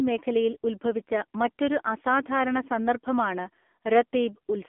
മേഖലയിൽ ഉത്ഭവിച്ച മറ്റൊരു അസാധാരണ സന്ദര്‍ഭമാണ് രതീബ്